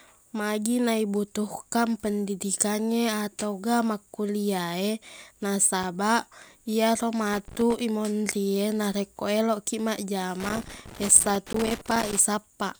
Magina ibutuhkan pendidikangnge atauga makkulia e nasabaq iyaro matuq imunri e narekko eloqkiq maqjama s satuepa isappaq